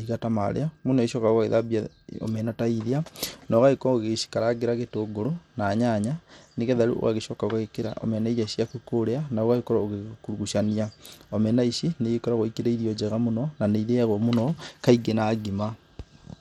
mahiga ta maarĩa, mũndũ nĩ agĩcokaga gugĩthambia omena ta iria, na ũgagĩkorwo ũgicikarangĩra gĩtũngũrũ na nyaya, nĩ getha rĩu ũgagĩcoka ũgagĩĩkira omena iria ciaku kũũria na ũgagĩkorwo ũgĩgĩkurugucania, omena ici, nĩ igĩkoragwo ikĩrĩ irio njega mũno, na nĩ irĩagwo mũno kaingĩ na ngima.